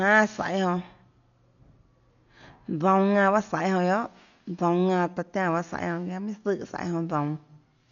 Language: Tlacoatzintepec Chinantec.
jánâ saiê jonãdounå ðanã pahâ saiê jonã guiohàdounå ðanãtaã tiánãbaâ saiê jonã guiaâ minhà zùhã saiê jonãdounå